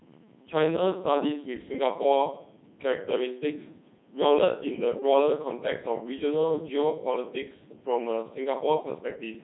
China studies with Singapore characteristics grounded in the broader context of regional geopolitics from a Singapore perspective